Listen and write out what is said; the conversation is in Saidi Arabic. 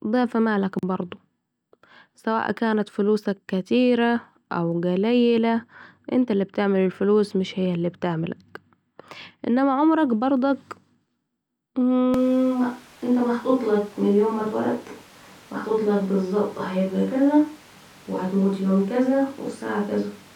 ضعف مالك بردوا سواء اكانت فلوسك كتيره أو قليلة أنت الي بتعمل الفلوس مش هي الي بتعملك ، إنما عمرك برضك أنت محطوط لك من يوم ما اتولدت محطوط لك بظبط هيبقي كذه و هتموت يوم كذه و الساعه كذه